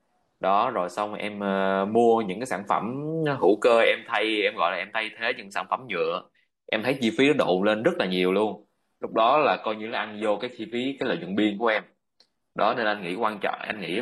đó rồi xong rồi em ờ, mua những cái sản phẩm hữu cơ em thay em gọi là em thay thế những sản phẩm nhựa em thấy chi phí nó độn lên rất là nhiều luôn lúc đó là coi như là ăn vô cái chi phí cái lợi nhuận biên của em đó nên anh nghĩ quan trọng anh nghĩ